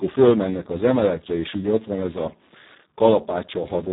fölmennek az emeletre, és ugye ott van ez a kalapáccsal